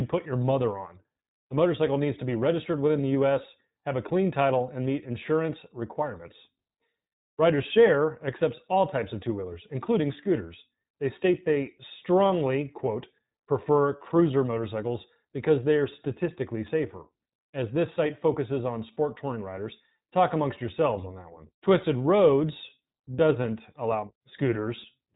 put your mother on. The motorcycle needs to be registered within the US, have a clean title, and meet insurance requirements. Riders Share accepts all types of two wheelers, including scooters. They state they strongly, quote, prefer cruiser motorcycles because they are statistically safer. As this site focuses on sport touring riders, talk amongst yourselves on that one. Twisted Roads doesn't allow scooters,